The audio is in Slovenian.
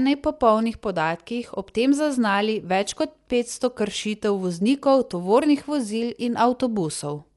nepopolnih podatkih ob tem zaznali več kot petsto kršitev voznikov tovornih vozil in avtobusov.